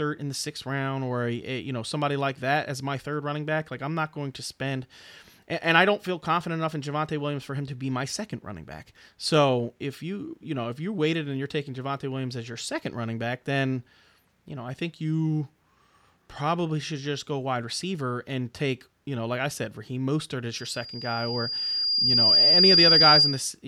in the sixth round or a, a you know somebody like that as my third running back. Like I'm not going to spend, and, and I don't feel confident enough in Javonte Williams for him to be my second running back. So if you you know if you waited and you're taking Javonte Williams as your second running back, then, you know, I think you probably should just go wide receiver and take you know, like I said, Raheem Mostert is your second guy, or you know, any of the other guys in this, you